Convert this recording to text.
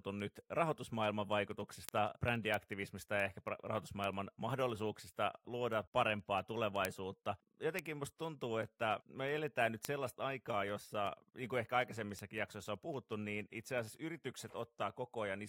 nyt rahoitusmaailman vaikutuksista, brändiaktivismista ja ehkä rahoitusmaailman mahdollisuuksista luoda parempaa tulevaisuutta. Jotenkin musta tuntuu, että me eletään nyt sellaista aikaa, jossa, niin kuin ehkä aikaisemmissakin jaksoissa on puhuttu, niin itse asiassa yritykset ottaa koko ajan